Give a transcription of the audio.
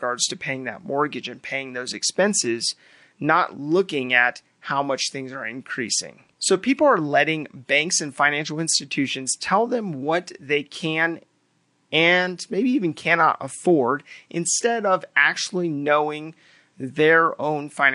regards to paying that mortgage and paying those expenses, not looking at how much things are increasing. So people are letting banks and financial institutions tell them what they can and maybe even cannot afford instead of actually knowing their own financial